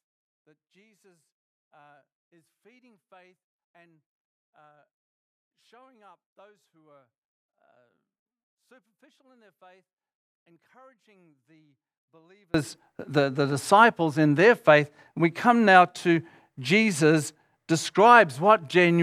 that Jesus uh, is feeding faith and uh, showing up those who are uh, superficial in their faith, encouraging the believers, the, the disciples in their faith. We come now to Jesus describes what genuine